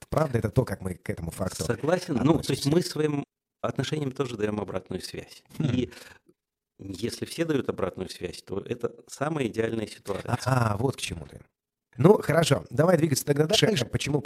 Правда это то, как мы к этому факту Согласен. Относимся. Ну, то есть мы своим отношениям тоже даем обратную связь. Хм. И если все дают обратную связь, то это самая идеальная ситуация. А, вот к чему ты. Ну, хорошо, давай двигаться тогда дальше. Почему